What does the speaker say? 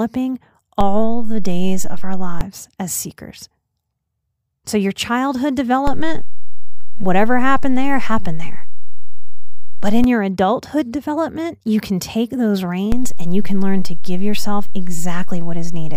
all the days of our lives as seekers. So, your childhood development, whatever happened there, happened there. But in your adulthood development, you can take those reins and you can learn to give yourself exactly what is needed.